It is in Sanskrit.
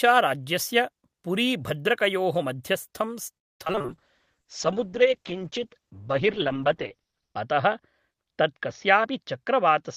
ओडिशाराज्यस्य पुरीभद्रकयोः मध्यस्थं स्थलं समुद्रे किञ्चित् बहिर्लम्बते, अतः तत् कस्यापि चक्रवातस्य